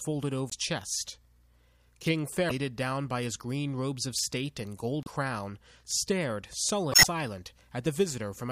folded over chest. King Farron, weighted down by his green robes of state and golden crown, stared, sullen silent, at the visitor from